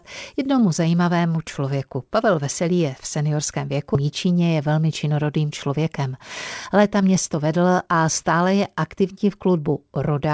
jednomu zajímavému člověku. Pavel Veselý je v seniorském věku, Jíčíně je velmi činorodým člověkem. Léta město vedl a stále je aktivní v klubu